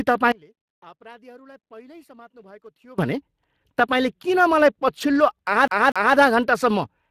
तपाईँले अपराधीहरूलाई पहिल्यै समात्नुभएको थियो भने तपाईँले किन मलाई पछिल्लो आधा घन्टासम्म